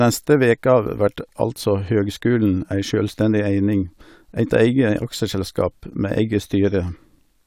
neste veke av vert altså høgskulen ei sjølvstendig eining , eit eige aksjeselskap med eige styre.